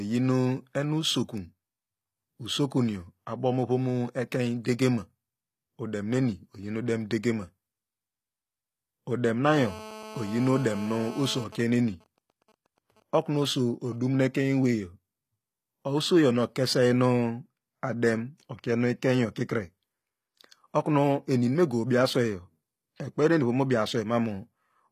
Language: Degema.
eyin enu usikum usokunu abo muekay degema udem neni oyin udem degema udem nayo oyinu udem nu oso okieneni okunu oso odimon ekeny eweyo osoyo nu okesay na dem okien ikeiny kikre okunu eninuego ubi asweyo ekperneni miwi ubi aswey manu